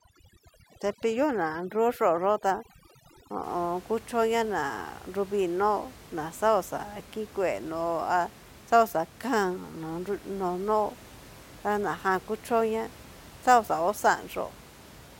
Cepillo na nro yo'ó yó ta kuchoña na nruvii nó'o na xauxa kikue nó'o a xa oxakan no nó'o tanajan kuchó na xa oxa ko xan yú'o